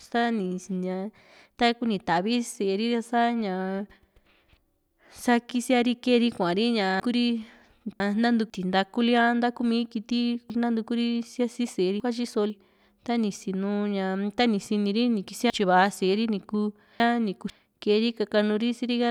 sa takuni tavi sée ri ra sa´ña sa kisiari keeri kuari ña nantuku ri tintakuli a nta kumi kiti kuatyiso li nantukuri siasi séeri tani sinu ña ta´ni siniri ni kisia ni kutyiva sée ri ni ku keeri kakanu ri si´ri